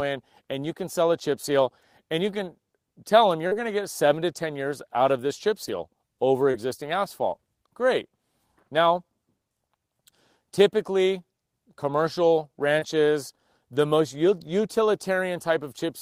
in and you can sell a chip seal and you can tell them you're going to get seven to 10 years out of this chip seal over existing asphalt. Great. Now, typically commercial ranches, the most utilitarian type of chip